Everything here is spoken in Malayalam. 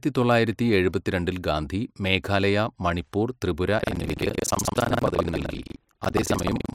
തൊള്ളായിരത്തി എഴുപത്തിരണ്ടിൽ ഗാന്ധി മേഘാലയ, മണിപ്പൂർ, ത്രിപുര എന്നിവയ്ക്ക് സംസ്ഥാന പദവി നൽകി അതേസമയം